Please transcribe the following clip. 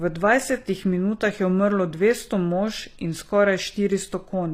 dvajsetih minutah je umrlo dvesto mož in skoraj štiristo konj.